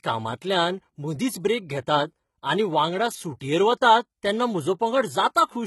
कामांतल्यान मदींच ब्रेक घेतात आनी वांगडा सुटयेर वतात तेन्ना म्हजो पंगड जाता खूश.